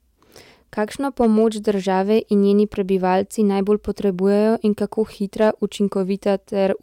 Kakšno pomoč države in njeni prebivalci najbolj potrebujejo in kako hitra, učinkovita ter